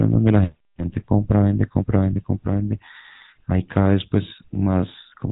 en donde la gente compra, vende, compra, vende, compra, vende. Hay cada vez pues más, como